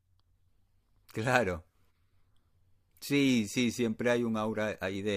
Claro. Sí, sí, siempre hay un aura ahí de,